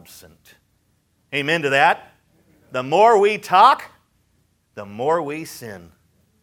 absent. Amen to that. The more we talk, the more we sin.